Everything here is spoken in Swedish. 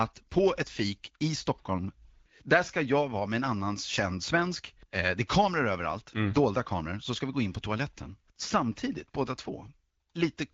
att på ett fik i Stockholm, där ska jag vara med en annan känd svensk, eh, det är kameror överallt, mm. dolda kameror, så ska vi gå in på toaletten. Samtidigt, båda två, lite